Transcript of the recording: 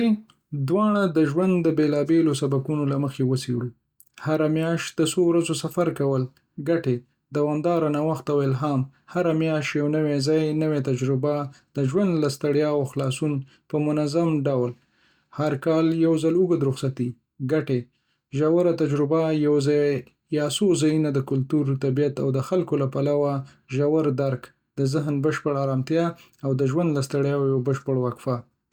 دواړه د ژوند د بيلابېلو سبکونو له مخې وڅېړو. هره میاشت د څو ورځو سفر کول. ګټې: دوامداره نوښت او الهام: هره میاشت یو نوی ځای، نوې تجربه. د ژوند له ستړیاوو خلاصون په منظم ډول. هر کال یو ځل اوږده رخصتي. ګټې. ژوره تجربه: یو ځای یا څو ځایونه د کلتور، طبیعت، او خلکو له پلوه ژور درک. د ذهن بشپړه آرامتيا او د ژوند له ستړیاوو یو بشپړ وقفه.